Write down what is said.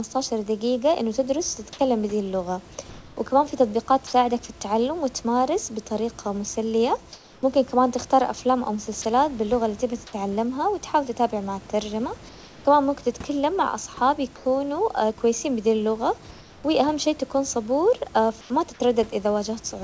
لخمسةعشر دقيقة انه تدرس تتكلم بذي اللغة، وكمان في تطبيقات تساعدك في التعلم وتمارس بطريقة مسلية. ممكن كمان تختار أفلام أو مسلسلات باللغة اللي تبي تتعلمها وتحاول تتابع مع الترجمة. كمان ممكن تتكلم مع أصحاب يكونوا كويسين بذي اللغة، واهم شي تكون صبور، ما تتردد اذا واجهت